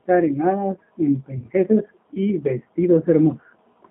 en hadas, en princesas y vestidos hermosos.